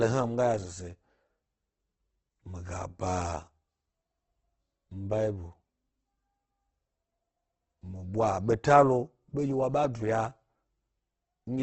hna mi ga yashi se miga ba mi bible mibwa abeta lo, ɓenɗye w aba duya ndye